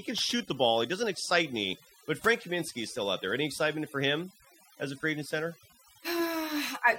can shoot the ball. He doesn't excite me, but Frank Kaminsky is still out there. Any excitement for him as a free agent center? I,